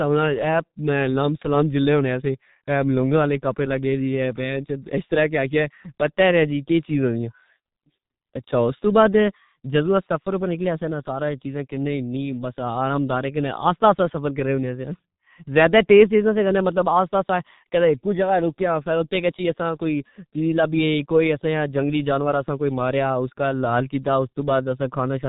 سا ہونا .اے لم سلم جلنے ہوا سے اے ملنگا آلے کپڑے لگے اہہ پینچوداسرتہ کہ اہہ پتا نا جی کہ چیز ہونی اچھا استو بعد جدو اساں سفر اپر نیکنے سے آ نا سارا اے چیزاں کنی آرام دا آستہ آستہ سفر کرنے ہونے سیاں ذئدا تیز تیز نا سے کرنے مطلب آستہ آستہ کدہ اکو جگہ رکیا فر اتے گچھی اساکوئی چیز لبی کوئی جنگلی جانور اسا ماریا اس کہ حلال کیتا استو بعد اسا کھانا